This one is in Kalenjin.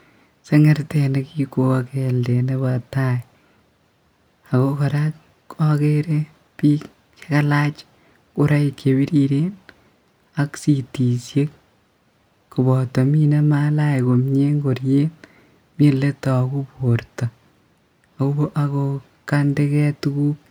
sengertet nekikwo keldet nebo taa, ako koraa okere bik chekalach ingoroik chebiriren ak sitisiek koboto minemalach komie ingoriet mi eletoku borto ako kondee kee tuguk